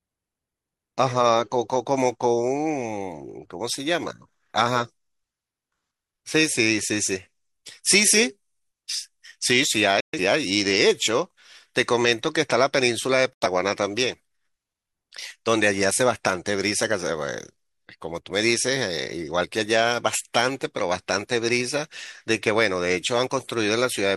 Ajá, co- co- como con, un- ¿cómo se llama? Ajá, sí, sí, sí, sí. Sí, sí, sí, sí hay, sí hay. Y de hecho, te comento que está la península de Paraguaná también. donde allí hace bastante brisa, que hace, pues, como tú me dices, eh, igual que allá, bastante, pero bastante brisa, de que bueno, de hecho han construido en la ciudad de